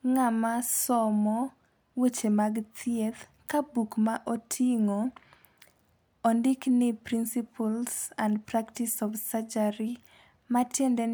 ng'ama somo weche mag thieth, ka buk ma oting'o ondik ni principles and practise of surgery ma tiende